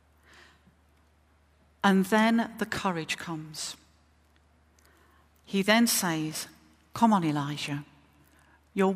And then the courage comes. He then says, Come on, Elijah, your